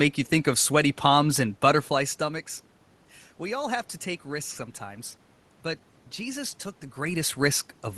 make you think of sweaty palms and butterfly stomachs? We all have to take risks sometimes, but Jesus took the greatest risk of